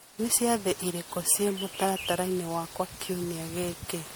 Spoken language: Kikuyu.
nĩ ciathĩ irĩkũ ciĩ mũtaratara-inĩ wakwa kiumia gĩkĩ